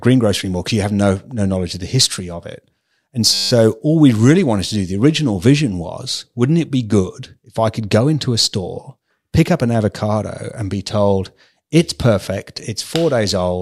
greengrocer anymore because you have no no knowledge of the history of it. And so all we really wanted to do, the original vision was, wouldn't it be good if I could go into a store, pick up an avocado and be told, it's perfect, it's four days old,